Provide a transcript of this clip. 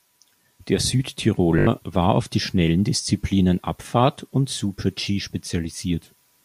Der Südtiroler war auf die schnellen Disziplinen Abfahrt und Super-G spezialisiert.